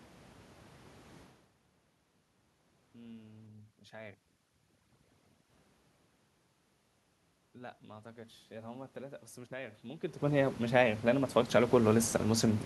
مم، مش عارف لا ما اعتقدش يعني هم الثلاثه بس مش عارف ممكن تكون هي مش عارف لان انا ما اتفرجتش عليه كله لسه الموسم